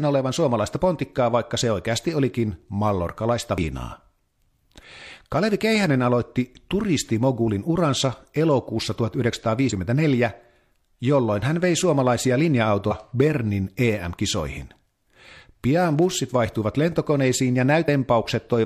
olevan suomalaista pontikkaa, vaikka se oikeasti olikin mallorkalaista viinaa. Kalevi Keihänen aloitti turistimogulin uransa elokuussa 1954, jolloin hän vei suomalaisia linja-autolla Bernin EM-kisoihin. Pian bussit vaihtuivat lentokoneisiin ja näyttävät tempaukset toivat